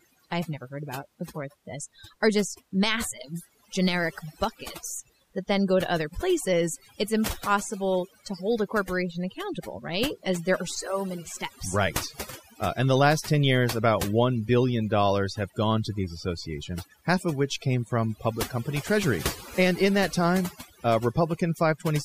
I've never heard about before this, are just massive, generic buckets that then go to other places, it's impossible to hold a corporation accountable, right? As there are so many steps. Right. Uh, and the last 10 years, about $1 billion have gone to these associations, half of which came from public company treasuries. And in that time, uh, Republican 527s